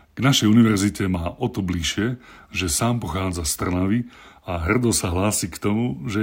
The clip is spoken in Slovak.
K našej univerzite má o to bližšie, že sám pochádza z Trnavy a hrdo sa hlási k tomu, že